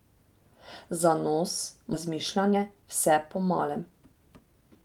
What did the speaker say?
Zanos, razmišljanje, vse po malem.